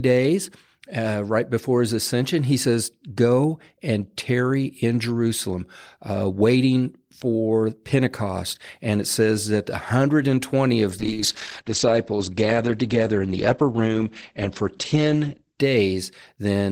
days uh, right before his ascension, he says, Go and tarry in Jerusalem, uh, waiting for Pentecost. And it says that 120 of these disciples gathered together in the upper room, and for 10 days, then